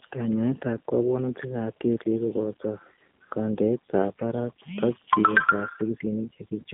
Kanyaetab kobwonutikab keliek koboto kondetab barak ok tiyetab sikisinik chekichule.